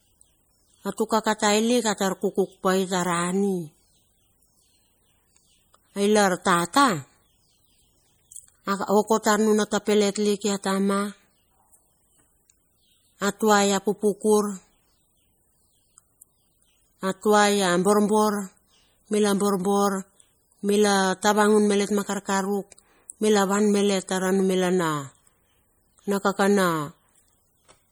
atuka katai lik atar kukuk pa tara ani. Ailar tata, aoko tar nuna ta pelet lik ia tama, atuai ia pupukur, atuai ia borbor, mila borbor, mila tavangun malet ma karkaruk, mila van malet tara numila na kakana